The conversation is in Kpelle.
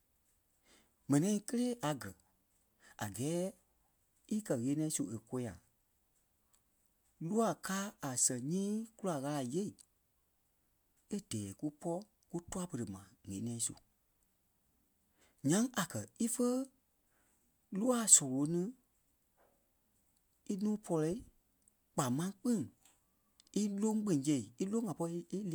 Mɛni-ŋai kélee a gɛ̀ a gɛɛ í kɛ́ ɣeniɛi su é kôya. Lûwa káa a sɛŋ nyii kúla Ɣâla yêei e dɛ́ɛ kúpɔ kútua pere mai ŋeniɛi su. Nyaŋ a kɛ́ ífe lúwa sɔlɔ ɓô ni ínuu pɔlɔ kpaa máŋ kpîŋ ílóŋ kpîŋ yêei. Íloŋ a pɔri í-